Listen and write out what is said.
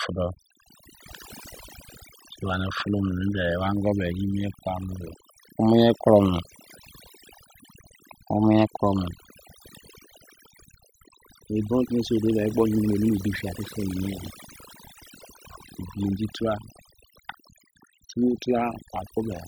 fe. to. so ani folo ni mi me ene go ye, mien pamor. ye mien kuromor. bone timi seri de. ekpo nunune emene ebi fiah ke femiye. rbi edi tua, tu tuo akpo, be